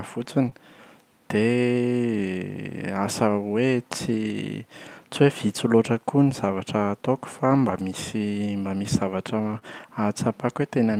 ahy fotsiny dia asa hoe tsy tsy hoe vitsy loatra koa ny zavatra ataoko fa mba misy mba misy zavatra ahatsapako hoe tena